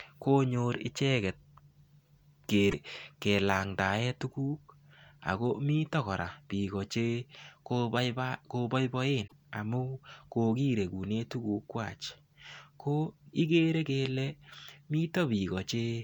konyor icheket kelangtae tukuk ako mito kora biiko chekoboiboen amu kokirekune tukuk kwach ko kikere kele mito biko che